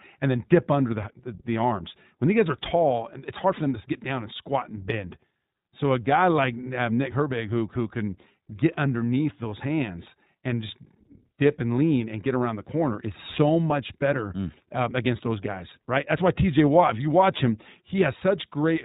and then dip under the, the, the arms. When these guys are tall, it's hard for them to get down and squat and bend. So a guy like um, Nick Herbig, who who can get underneath those hands and just dip and lean and get around the corner is so much better mm. um, against those guys, right? That's why TJ Watt, if you watch him, he has such great